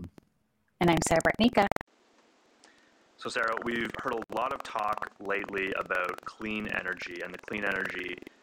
And I'm Sarah Bartnicka. So, Sarah, we've heard a lot of talk lately about clean energy and the clean energy